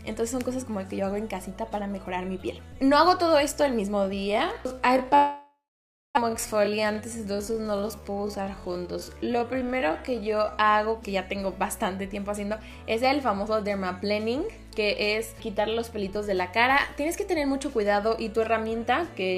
Entonces son cosas como el que yo hago en casita para mejorar mi piel. No hago todo esto el mismo día. Hay exfoliantes, entonces no los puedo usar juntos. Lo primero que yo hago, que ya tengo bastante tiempo haciendo, es el famoso dermaplaning, que es quitar los pelitos de la cara. Tienes que tener mucho cuidado y tu herramienta, que